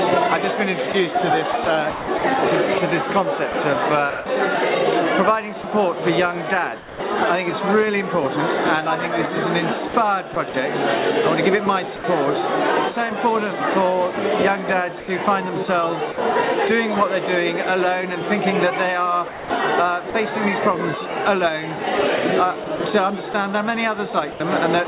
I've just been introduced to this, uh, to, to, this concept of uh, providing support for young dads. I think it's really important and I think this is an inspired project. I want to give it my support. It's so important for young dads who find themselves doing what they're doing alone and thinking that they are uh, facing these problems alone uh, to understand there are many others like them and that